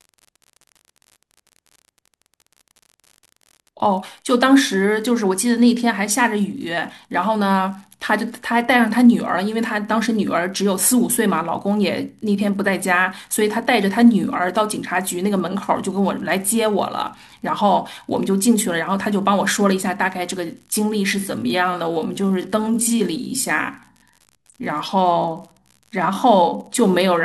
哦，就当时就是我记得那天还下着雨，然后呢，他就他还带上他女儿，因为他当时女儿只有四五岁嘛，老公也那天不在家，所以他带着他女儿到警察局那个门口儿就跟我来接我了，然后我们就进去了，然后他就帮我说了一下大概这个经历是怎么样的，我们就是登记了一下。然后然后就没有